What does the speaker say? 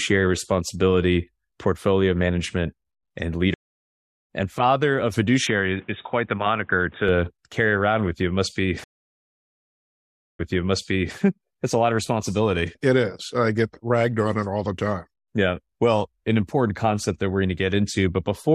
responsibility, portfolio management, and leadership. And father of fiduciary is quite the moniker to carry around with you. It must be, it's a lot of responsibility. It is. I get ragged on it all the time. Yeah. Well, an important concept that we're going to get into. But